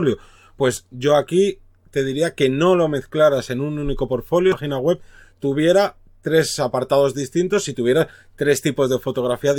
Pues yo aquí te diría que no lo mezclaras en un único portfolio, página web tuviera tres apartados distintos y tuviera tres tipos de fotografía